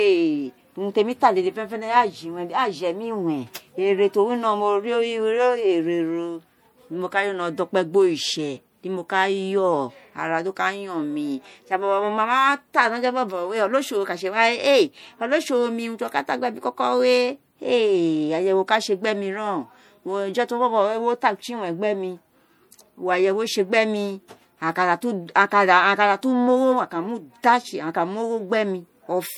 urun ti emi ta dede fenefene áà ji wen, áà je mi iwen e, e ti o winoron moto ere ro, mo ka jọlọ da ọkpẹ gbe oritse, di mo ka yo, a ra di o ka yo mi, sisi ira bobo wo má mà ta i ojo bobo wé, obo sowo ka se olósowò mi urun ti wo kan tagbe ini koko aye wo ka sé gbemi, ojoubobo wa we wo ta gbe mi, uwo a ye, wo sé gbemi, aghani ka datu u ogho, aka aka mu ogho gbe mi ote